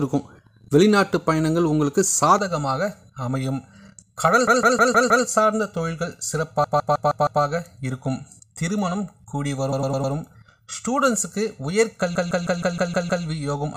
இருக்கும் வெளிநாட்டு பயணங்கள் உங்களுக்கு சாதகமாக அமையும் கடல் சார்ந்த தொழில்கள் சிறப்பாக இருக்கும் திருமணம் கூடி வரும் ஸ்டூடெண்ட்ஸுக்கு உயர்கல்வி யோகம்